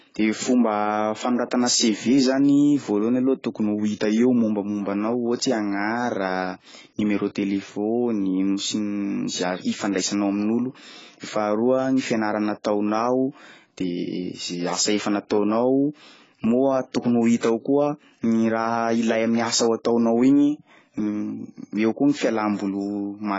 De fomba fanoratana CV zany voalohany aloha tokony ho hita eo mombamomba anao ohatsy hoe agnara, numéro telefaony m- sy zay azo ifandraisanao amin'olo; i faharoa ny fianarana ataonao de zay asa efa nataonao moa tokony ho hita ao koa gny raha ilay amin'ny asa ho ataonao igny eo koa fialam-boly